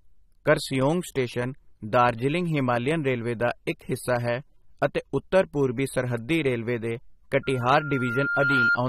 Kurseong station Darjeeling Himalayan railway ਦਾ ਇੱਕ ਹਿੱਸਾ ਹੈ ਅਤੇ ਉੱਤਰ ਪੂਰਬੀ ਸਰਹੱਦੀ ਰੇਲਵੇ ਦੇ ਕਟਿਹਾਰ ਡਿਵੀਜ਼ਨ ਅਧੀਨ